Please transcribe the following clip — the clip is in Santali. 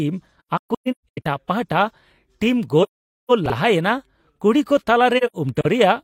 ᱴᱤᱢ ᱟᱠᱚᱨᱤᱱ ᱮᱴᱟᱜ ᱯᱟᱦᱴᱟ ᱴᱤᱢ ᱜᱳᱞ ᱞᱟᱦᱟᱭᱮᱱᱟ, ᱠᱩᱲᱤᱠᱚ ᱛᱟᱞᱟᱨᱮ ᱩᱢᱴᱟᱹᱣ ᱨᱮᱭᱟᱜ